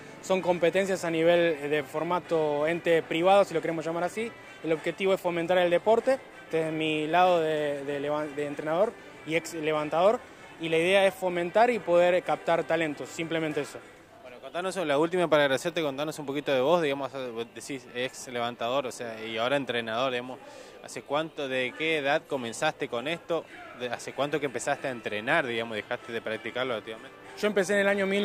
Son competencias a nivel de formato ente privado, si lo queremos llamar así. El objetivo es fomentar el deporte, desde mi lado de, de entrenador y ex levantador. Y la idea es fomentar y poder captar talentos, simplemente eso. Contanos la última para agradecerte, contanos un poquito de vos, digamos, decís ex levantador, o sea, y ahora entrenador, digamos, ¿hace cuánto, de qué edad comenzaste con esto? ¿Hace cuánto que empezaste a entrenar, digamos, dejaste de practicarlo activamente? Yo empecé en el año